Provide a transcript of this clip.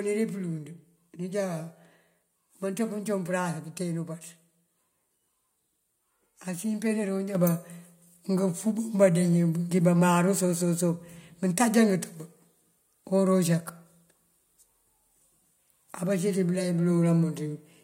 dí pëlund banţëp uncoŋ përas bunten umpaţ. Asín njí ajonjá naronjá ngëfun dí bañuñ dí bamanu soŋ soŋ ngëtáajá ngëtëb wuwora uncak, abací ţí belay bëlole